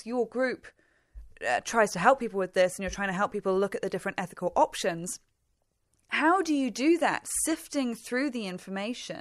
your group uh, tries to help people with this and you're trying to help people look at the different ethical options, how do you do that? Sifting through the information